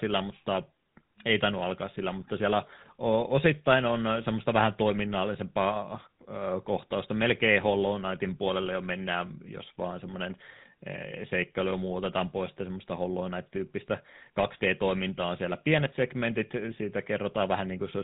sillä, mutta ei tainnut alkaa sillä, mutta siellä osittain on semmoista vähän toiminnallisempaa kohtausta, melkein Hollow Knightin puolelle jo mennään, jos vaan semmoinen Eh, seikkailuja muutetaan pois että semmoista holloa näitä tyyppistä 2D-toimintaa on siellä pienet segmentit, siitä kerrotaan vähän niin kuin se